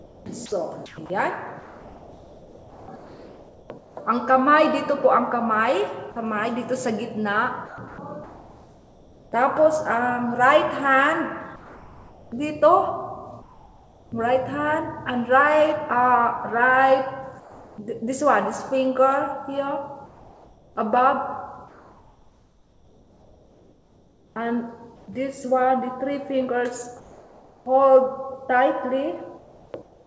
puso. Ayan. Ang kamay, dito po ang kamay. Kamay dito sa gitna. Tapos ang right hand dito. Right hand and right uh, right this one, this finger here above and this one, the three fingers hold tightly